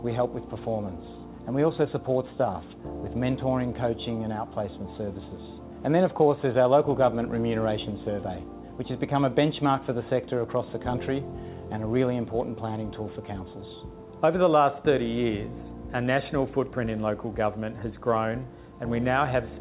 help with performance, and we also support staff with mentoring, coaching and outplacement services. And then of course there's our local government remuneration survey, which has become a benchmark for the sector across the country and a really important planning tool for councils. Over the last 30 years, our national footprint in local government has grown and we now have